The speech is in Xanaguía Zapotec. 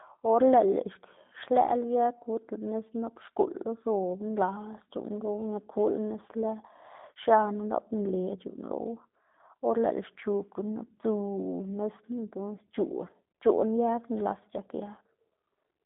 or lëꞌlá xlëꞌ lo yag kudlá nis nap xguꞌlu zobu nlas c̲h̲uꞌnn lowu ña kula nis lëd x̱anu nap nle c̲h̲uꞌnn lowu, or lëꞌlá xchugu nap sdzu nis knu entonce c̲h̲oꞌn c̲h̲oꞌn yag nlas c̲h̲ak yag.